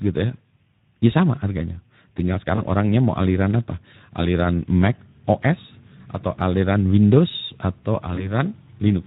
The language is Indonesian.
gitu ya, ya sama harganya. Tinggal sekarang orangnya mau aliran apa? Aliran Mac OS atau aliran Windows atau aliran